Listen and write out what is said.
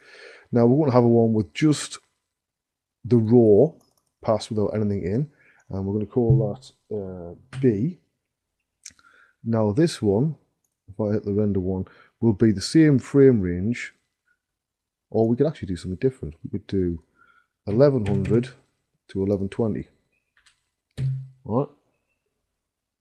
Now we're going to have a one with just the raw pass without anything in, and we're going to call that uh, B. Now this one, if I hit the render one, will be the same frame range, or we could actually do something different. We could do 1100 to 1120. All right.